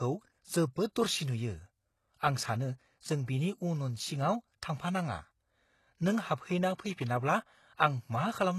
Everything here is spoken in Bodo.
जोबोद दरसि नुयो। आं सानो जों बिनि उन उन सिङाव थांफानाङा। नों हाबहैना फैफिनाब्ला आं मा